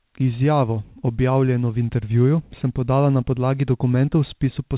Izjavo, objavljeno v intervjuju, sem podala na podlagi dokumentov v spisu